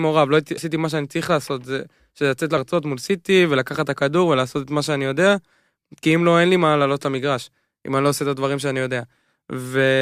מעורב, לא, עשיתי מה שאני צריך לעשות, זה, שזה לצאת למתפרצות מול סיטי ולקחת את הכדור ולעשות את מה שאני יודע, כי אם לא, אין לי מה לעלות למגרש, אם אני לא עושה את הדברים שאני יודע. ובגלל